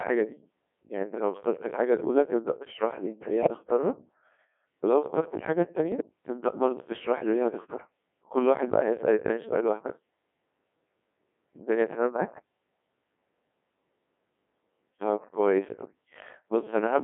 الحاجة دي يعني انت لو اخترت الحاجة الاولى تبدأ تشرح لي انت ليه هتختارها ولو اخترت الحاجة التانية تبدأ برضو تشرح لي ليه هتختارها وكل واحد بقى هيسأل التاني سؤال وهكذا الدنيا تمام معاك طب كويس أوي بص أنا